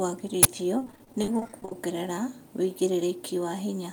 kũagĩrithio nĩguo kuongerera wĩigĩrĩrĩki wa hinya.